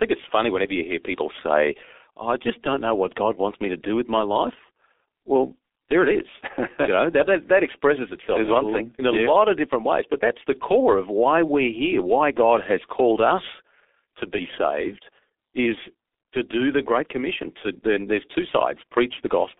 think it's funny whenever you hear people say, oh, I just don't know what God wants me to do with my life. Well, there it is. you know that, that, that expresses itself. There's in one a, thing in a yeah. lot of different ways, but that's the core of why we're here, why God has called us to be saved, is to do the Great Commission. To then there's two sides: preach the gospel